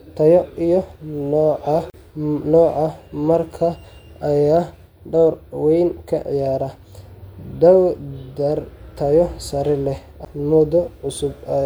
taya iyo noco marka Aya door weyn kaciyarah dooy taysara leeh muda cusub